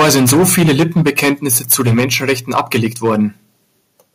sind so viele Lippenbekenntnisse zu den Menschenrechten abgelegt worden.